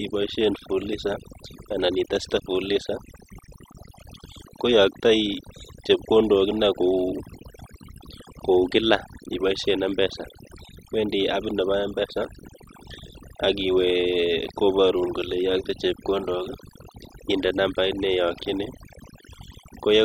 ibooshien fuliza, anan itestee fuliza koiyoktoi chepkondok ine koukilaa. Iboishien mpesa, iwendi apit noton nebo mpesa akiwe koborun kole iyokte chepkondook i,inde nambait neyokchini